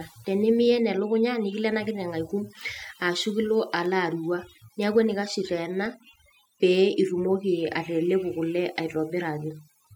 tenimiyen elukunyaa nikilo ena kiteng aikum arashoo kiloo aloo aruaaa niaku enikash iteenaa peeyie itumoki atalepu kule aitobirakii.